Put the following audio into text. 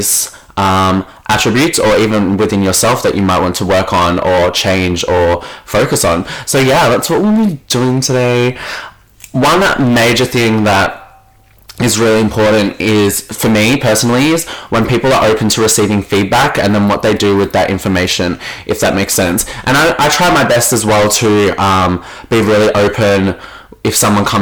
Um, attributes or even within yourself that you might want to work on or change or focus on. So, yeah, that's what we'll be doing today. One major thing that is really important is for me personally is when people are open to receiving feedback and then what they do with that information if that makes sense and i, I try my best as well to um, be really open if someone comes